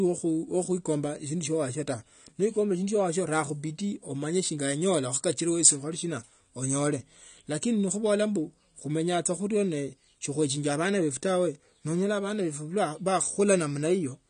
we khuikomba shindu shia wasiota. Noikomba shindu shya wasio ratho bidii imanye shinga nanyola kakhole shina unyole lakini nikhubota mbu khumenya saa khurio nekhue kia bana befwe tawe nonyola abana befwe bakhakhula namna iyo